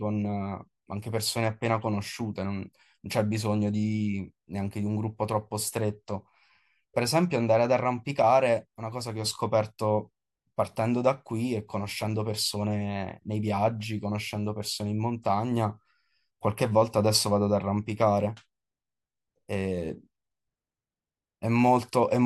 con eh, anche persone appena conosciute, non, non c'è bisogno di, neanche di un gruppo troppo stretto. Per esempio, andare ad arrampicare è una cosa che ho scoperto partendo da qui e conoscendo persone nei viaggi, conoscendo persone in montagna. Qualche volta adesso vado ad arrampicare e è molto, è